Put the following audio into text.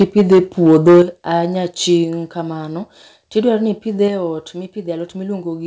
ipidh e puodho a nyaching' kamano to idwaro ni ipidh e ot mipidhe alot miluongo gi